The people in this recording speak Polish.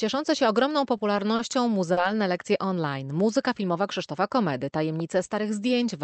Cieszące się ogromną popularnością muzealne lekcje online, muzyka filmowa Krzysztofa Komedy, tajemnice starych zdjęć,